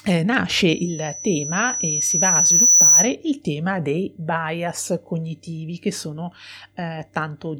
eh, nasce il tema e si va a sviluppare il tema dei bias cognitivi che sono eh, tanto